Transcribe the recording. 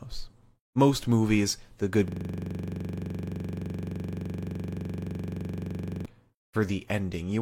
knows. Most movies the good for the ending. You